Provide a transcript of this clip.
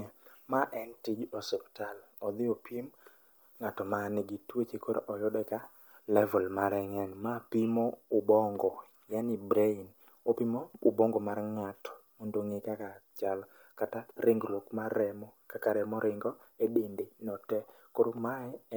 Ma en tij osuptal, odhi opim ng'at manigi tuoche koro oyude ka level mare ng'eny. Ma pimo ubongo yani brain, opimo ubongo mar ng'ato mondo ong'e kaka chal kata ringruok mar remo kaka remo ringo e dende no te koro mae